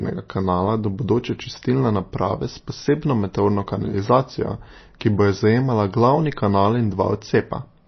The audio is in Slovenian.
zbirnega kanala do bodoče čistilne naprave s posebno meteorno kanalizacijo, ki bo zajemala glavni kanal in dva odcepa.